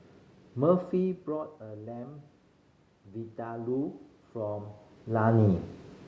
Murphy brought a Lamb Vindaloo from Lainey